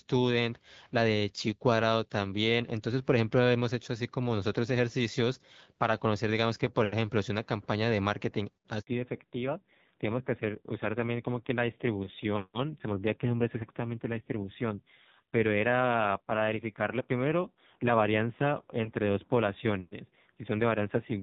T-Student, la de Chi cuadrado también. Entonces, por ejemplo, hemos hecho así como nosotros ejercicios para conocer, digamos que, por ejemplo, si una campaña de marketing ha sido efectiva tenemos que hacer, usar también como que la distribución, se me olvida qué nombre es exactamente la distribución, pero era para verificarla primero la varianza entre dos poblaciones, si son de varianzas